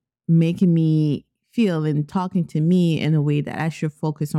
making me feel and talking to me in a way that I should focus